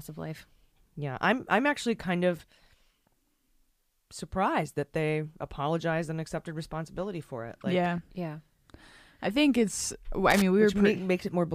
of life. Yeah, I'm I'm actually kind of surprised that they apologized and accepted responsibility for it. Like, yeah, yeah. I think it's. I mean, we Which were pre- makes it more